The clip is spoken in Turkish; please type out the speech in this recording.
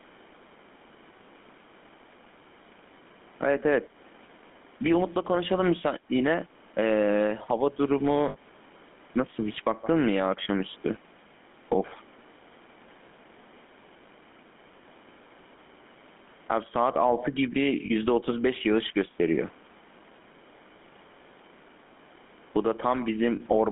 Evet evet. Bir Umut'la konuşalım müsaitliğine. Ee, hava durumu nasıl? Hiç baktın mı ya akşamüstü? Of. Abi saat 6 gibi %35 yağış gösteriyor. Bu da tam bizim